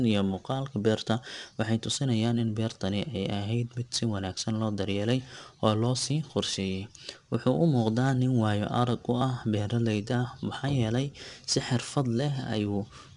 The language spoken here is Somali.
iyo muuqaalka beerta waxay tusinayaan in beertani ay ahayd mid si wanaagsan loo daryeelay oo loo sii qorsheeyay. Wuxuu u muuqdaa nin waayo arag u ah beeralayda maxaa yeelay si xirfad leh ayuu